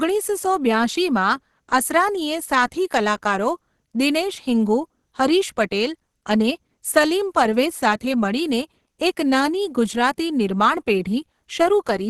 ઓગણીસસો બ્યાશીમાં અસરાનીએ સાથી કલાકારો દિનેશ હિંગૂ, હરીશ પટેલ અને સલીમ પરવેઝ સાથે મળીને એક નાની ગુજરાતી નિર્માણ પેઢી શરૂ કરી